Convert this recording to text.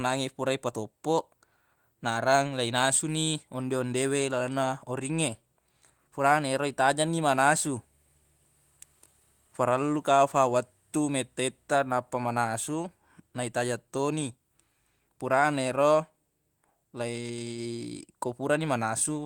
onnang fura ifatoppoq narang leinasuni onde-onde we ilalenna oringnge furana ero itajenni manasu farellu kafang wettu metta-etta nappa manasu naitajeng toni purana ero lei- ko furani manasu